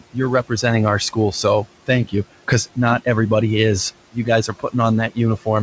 you're representing our school. So thank you, because not everybody is. You guys are putting on that uniform